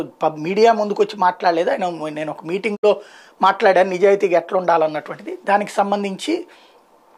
media ముందుకు వచ్చి మాట్లాడలేదు ఆయన నేను ఒక మీటింగ్లో మాట్లాడాను నిజాయితీగా ఎట్లా ఉండాలన్నటువంటిది దానికి సంబంధించి